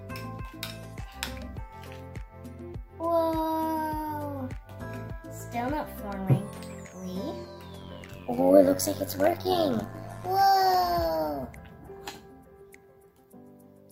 still not forming quickly. Oh, it looks like it's working. Whoa!